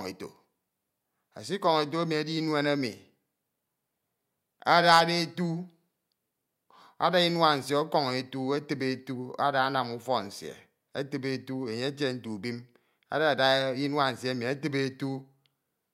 Esikọñ-eto emi edi inuen emi ada etu, ada inua nsie o̱kọñ etu, etebi etu enye etie nte ubrion adada inua emi etebi etu